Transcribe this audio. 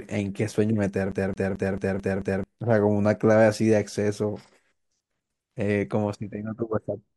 en qué sueño meterme. O sea, como una clave así de acceso, eh, como si tengo tu WhatsApp.